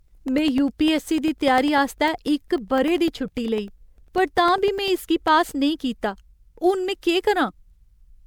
में यू.पी.ऐस्स.सी. दी त्यारी आस्तै इक ब'रे दी छुट्टी लेई, पर तां बी में इसगी पास नेईं कीता। हून में केह् करां?